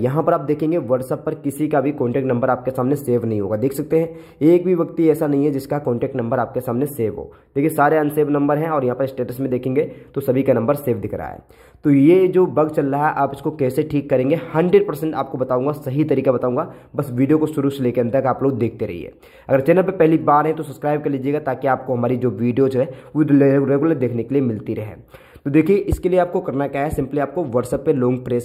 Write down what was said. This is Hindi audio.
यहाँ पर आप देखेंगे व्हाट्सअप पर किसी का भी कॉन्टैक्ट नंबर आपके सामने सेव नहीं होगा देख सकते हैं एक भी व्यक्ति ऐसा नहीं है जिसका कॉन्टैक्ट नंबर आपके सामने सेव हो देखिए सारे अनसेव नंबर हैं और यहाँ पर स्टेटस में देखेंगे तो सभी का नंबर सेव दिख रहा है तो ये जो बग चल रहा है आप इसको कैसे ठीक करेंगे हंड्रेड आपको बताऊँगा सही तरीका बताऊँगा बस वीडियो को शुरू से लेकर अंत तक आप लोग देखते रहिए अगर चैनल पर पहली बार है तो सब्सक्राइब कर लीजिएगा ताकि आपको हमारी जो वीडियोज है वो रेगुलर देखने के लिए मिलती रहे तो देखिए इसके लिए आपको करना क्या है सिंपली आपको व्हाट्सएप पे लॉन्ग प्रेस